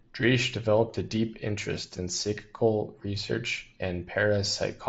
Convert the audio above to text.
Driesch developed a deep interest in Psychical Research and Parapsychology.